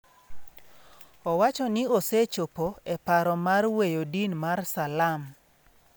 Owacho ni osechopo e paro mar weyo din mar Salam.